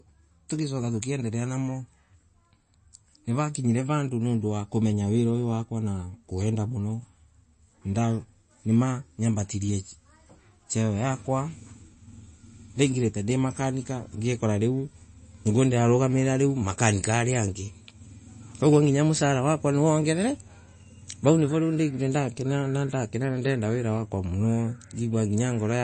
tukiendelea namo navakinye vandu nundu wa kumenya wira uyu wakwa na kuwenda muno namanyambatirie cheo yakwa ndirengarate nda. Makanika ko ndararomirira makanika aria angay koguo nginya musara wakwa niwongerereka vau nivo ndaiguire ndakena na ndenda wira wakwa muno ngigua nginya ngoro